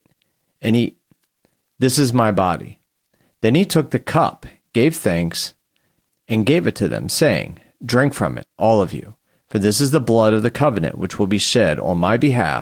and eat. This is my body. Then he took the cup, gave thanks, and gave it to them, saying, Drink from it, all of you, for this is the blood of the covenant which will be shed on my behalf